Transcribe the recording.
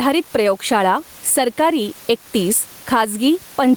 आधारित प्रयोगशाळा सरकारी एकतीस खाजगी